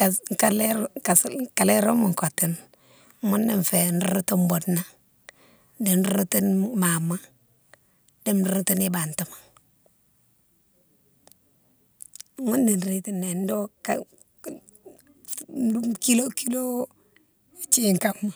kaléraghounne kotouni mounne fé roudoutou boude na, di roudoutou mama, di roudoutou bantima. ghounné rétiné do ka kilo thiene kama